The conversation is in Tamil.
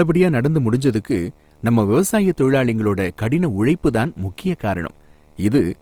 நல்லபடியா நடந்து முடிஞ்சதுக்கு நம்ம விவசாய தொழிலாளிங்களோட கடின உழைப்பு தான் முக்கிய காரணம், இது